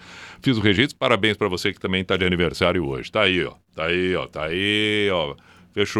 fiz o registro. Parabéns para você que também está de aniversário hoje. Tá aí, ó. Tá aí, ó. Tá aí, ó. Fechou,